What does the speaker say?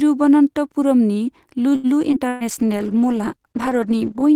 तिरुबनन्तपुरमनि Lulu international म'लआ भारतनि